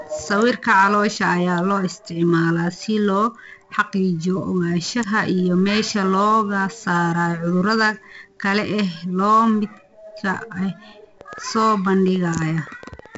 Sawirka caloosha ayaa loo isticmaalaa si loo xaqiijiyo ogaanshaha iyo meesha looga saaro cudurrada kale ee la midka ah ee soo bandhigaya.